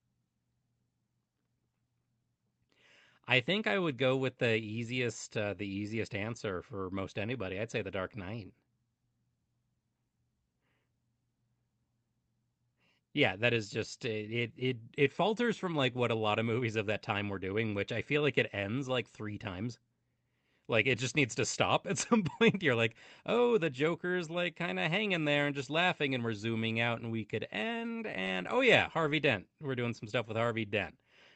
I think I would go with the easiest, uh, the easiest answer for most anybody. I'd say The Dark Knight. Yeah, that is just it, it. It it falters from like what a lot of movies of that time were doing, which I feel like it ends like three times Like it just needs to stop at some point. You're like, oh, the Joker's like kind of hanging there and just laughing, and we're zooming out, and we could end. And oh yeah, Harvey Dent. We're doing some stuff with Harvey Dent.